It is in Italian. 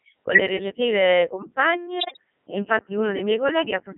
con le relative compagne e infatti uno dei miei colleghi ha